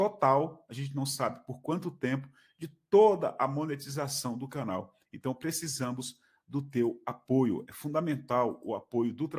total, a gente não sabe por quanto tempo, de toda a monetização do canal. Então precisamos do teu apoio. É fundamental o apoio do